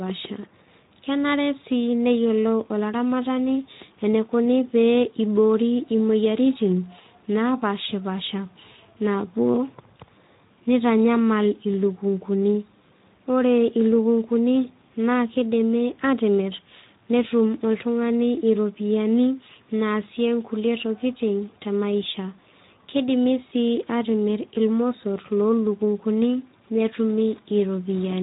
kenare sii neyiolou olaramatani enikuni pee iboori imoyiaritin napashipasha naapuo nitanyamal ilukunguni ore ilukunguni naa kidimi atimirr netum oltung'ani iropiyiani naasie nkulie tokiting te maisha kidimi sii atimirr ilmosorr lolukunguni netumi iropiyiani.